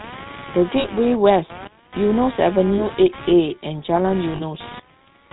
the Gateway West Eunos Avenue eight A and Jalan Eunos